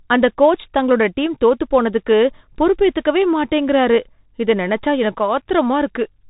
அந்த கோச்சு தங்களோட டீம் தோத்துப் போனதுக்கு பொறுப்பேத்துக்கவே மாட்டேங்கிறாரு, இத நெனச்சா எனக்கு ஆத்திரமா இருக்கு